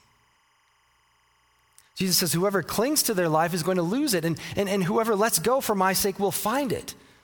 Jesus says, Whoever clings to their life is going to lose it, and, and, and whoever lets go for my sake will find it.